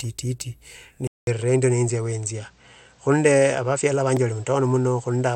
sititi nenjia we njia khuli nande obaryala obana banja bali